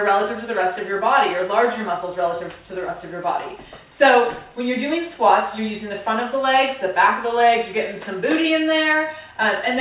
relative to the rest of your body, or larger muscles relative to the rest of your body. So when you're doing squats, you're using the front of the legs, the back of the legs, you're getting some booty in there, um, and